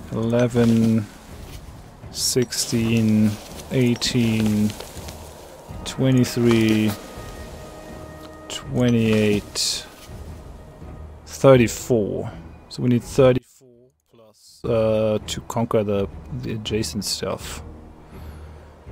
eleven, sixteen, eighteen, twenty-three, twenty-eight. 34. So we need 34 plus uh, to conquer the, the adjacent stuff.